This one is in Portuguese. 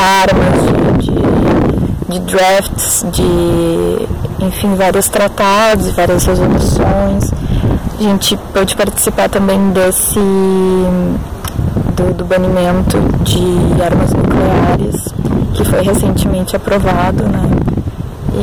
armas, de, de, de drafts, de enfim, vários tratados e várias resoluções. A gente pôde participar também desse do, do, banimento de armas nucleares, que foi recentemente aprovado, né?